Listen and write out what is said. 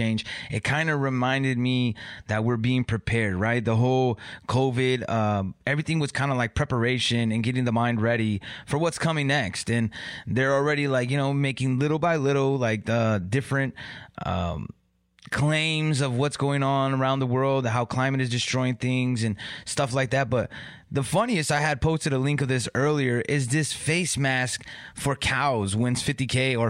change, it kind of reminded me that we're being prepared, right? The whole COVID, um, everything was kind of like preparation and getting the mind ready for what's coming next. And they're already like, you know, making little by little, like the uh, different. Um, claims of what's going on around the world, how climate is destroying things and stuff like that. But the funniest, I had posted a link of this earlier, is this face mask for cows wins 50K or